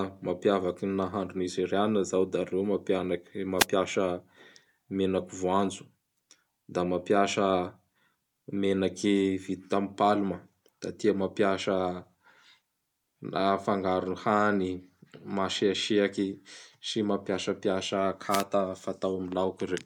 mampiavaky gny nahandro Nizerianina zao da reo mapianak mampiasa menaky voanjo. Da mampiasa meanky vita am Palma. Da tia mampiasa a fangaro hany masiasiaky sy mampiasapiasa akata fatao am laoky reo.